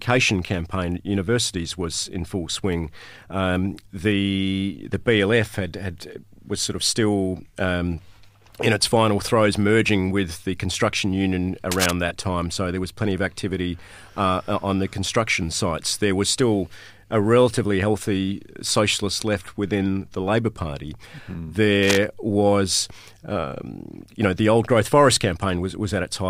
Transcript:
education campaign at universities was in full swing. Um, the, the BLF had, had, was sort of still. Um, in its final throes, merging with the construction union around that time. So there was plenty of activity uh, on the construction sites. There was still a relatively healthy socialist left within the Labor Party. Mm-hmm. There was, um, you know, the old growth forest campaign was, was at its height